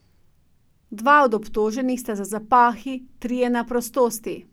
Dva od obtoženih sta za zapahi, trije na prostosti.